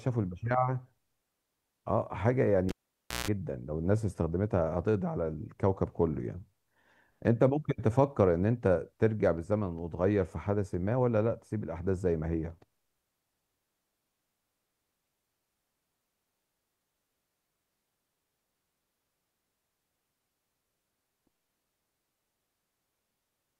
شافوا البشاعة اه حاجة يعني جدا لو الناس استخدمتها هتقضي على الكوكب كله يعني انت ممكن تفكر ان انت ترجع بالزمن وتغير في حدث ما ولا لا تسيب الاحداث زي ما هي